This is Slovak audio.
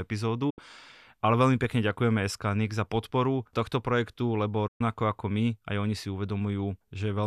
epizódu. Ale veľmi pekne ďakujeme SKNIC za podporu tohto projektu, lebo rovnako ako my, aj oni si uvedomujú, že je